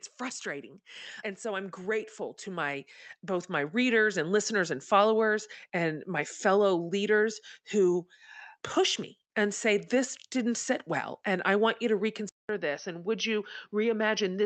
frustrating. And so I'm grateful to my both my readers and listeners and followers and my fellow leaders who push me and say this didn't sit well and I want you to reconsider this and would you reimagine this word